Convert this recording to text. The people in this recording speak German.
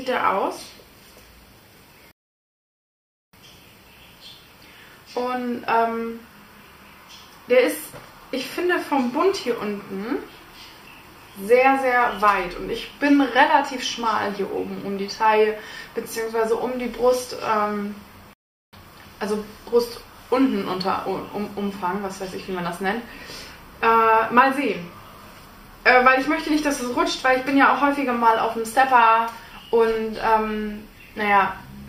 der aus. Und ähm, der ist, ich finde, vom Bund hier unten sehr, sehr weit und ich bin relativ schmal hier oben um die Taille beziehungsweise um die Brust, ähm, also Brust unten unter um, Umfang, was weiß ich, wie man das nennt. Äh, mal sehen. Äh, weil ich möchte nicht, dass es rutscht, weil ich bin ja auch häufiger mal auf dem Stepper und ähm, naja,